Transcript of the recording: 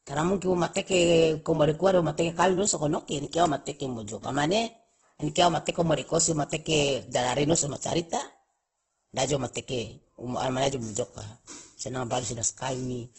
tara mungkin womateke komodekuwa de womateke kawi done sokonoke ankia womateke mojoka mane ankia womateke komodekosi womateke dalarino so womacarita de aje womateke mane aje womojoka so nanga balusu inaskawingi